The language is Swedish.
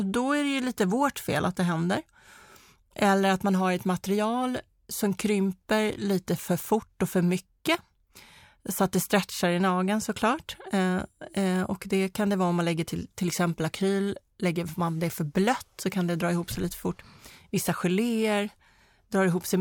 då är det ju lite vårt fel att det händer. Eller att man har ett material som krymper lite för fort och för mycket. Så att det stretchar i nageln såklart. Eh, eh, och det kan det vara om man lägger till, till exempel akryl, lägger man det för blött så kan det dra ihop sig lite för fort. Vissa geléer drar ihop sig